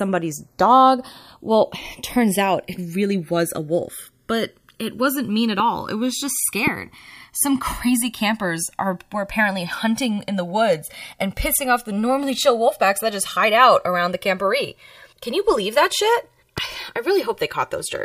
somebody's dog. Well, turns out it really was a wolf, but it wasn't mean at all. It was just scared. Some crazy campers are were apparently hunting in the woods and pissing off the normally chill wolf packs that just hide out around the camporee. Can you believe that shit? I really hope they caught those